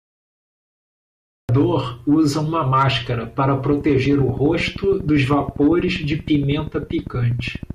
Trabalhador usa uma máscara para proteger o rosto dos vapores de pimenta picante.